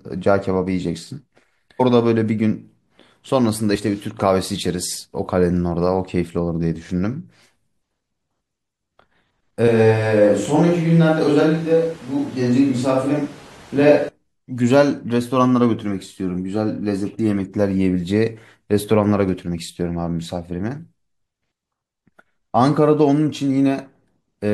cağ kebabı yiyeceksin. Orada böyle bir gün sonrasında işte bir Türk kahvesi içeriz. O kalenin orada. O keyifli olur diye düşündüm. Ee, sonraki günlerde özellikle bu gelecek misafirimle güzel restoranlara götürmek istiyorum. Güzel lezzetli yemekler yiyebileceği restoranlara götürmek istiyorum abi misafirimi. Ankara'da onun için yine